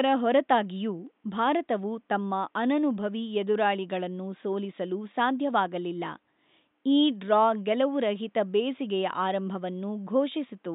ಹೊರತಾಗಿಯೂ, ಭಾರತವು ತಮ್ಮ ಅನನುಭವಿ ಎದುರಾಳಿಗಳನ್ನು ಸೋಲಿಸಲು ಸಾಧ್ಯವಾಗಲಿಲ್ಲ, ಈ ಡ್ರಾ ಗೆಲುವುರಹಿತ ಬೇಸಿಗೆಯ ಆರಂಭವನ್ನು ಘೋಷಿಸಿತು.